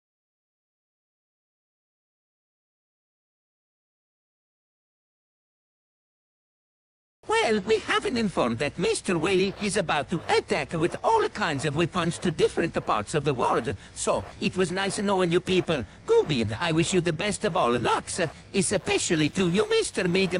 Well, we have been informed that Mr. Wily is about to attack with all kinds of weapons to different parts of the world. So, it was nice knowing you people. Gooby, I wish you the best of all lucks, uh, especially to you, Mr. Megaman.